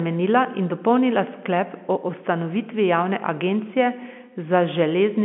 spremenila in dopolnila sklep o ustanovitvi Javne agencije za železniški